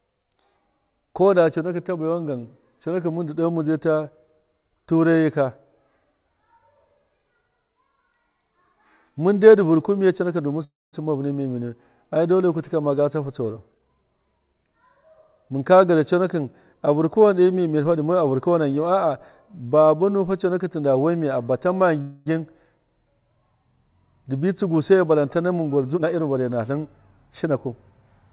Koda conakɨn tabaiwan gan conakɨn mɨn dɨ ɗe midzai ta turai yika mɨn dai dɨ vɨrkuwin miya du mɨn sima vina memeniyu ai dole kutɨ kama ga tsahu tsoro mɨnka gɨra conakɨn a virkɨwan ɗe memeni dɨ wai a virkɨwana ngimu a'a baba nuwin conakin tɨ nda vuwa miya a bata ma ngin dɨbi tsɨguseyi banletane mɨn gwarjuwin ɨna irin varai natlɨn shinaku